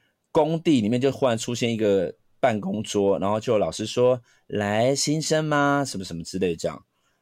工地里面就忽然出现一个办公桌。然后就老师说：“来，新生吗？什么什么之类这样。”